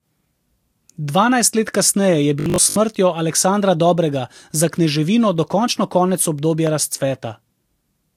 Dvanajst let kasneje je bilo s smrtjo Aleksandra Dobrega za kneževino dokončno konec obdobja razcveta.